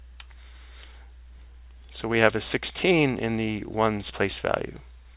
So we have a 16 in the 1's place value.